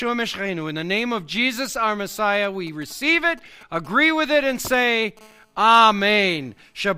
the name of Jesus, our Messiah, we receive it, agree with it, and say, Amen.